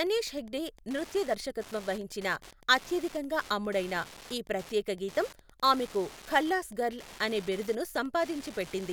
గణేష్ హెగ్డే నృత్య దర్శకత్వం వహించిన, అత్యధికంగా అమ్ముడైన ఈ ప్రత్యేక గీతం ఆమెకు 'ఖల్లాస్ గర్ల్' అనే బిరుదును సంపాదించి పెట్టింది.